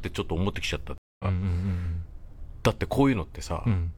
てちょっと思ってきちゃったっか、うんうんうんうん、だってこういうのってさ、うん、